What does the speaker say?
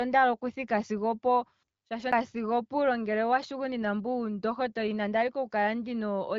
shaashi ondaala okuthike po, ondaalaokuthika sigo opuulongelwe mbu wa shugunina mbu wuundokotola, inandi hala ike oku kala ike oku kalandina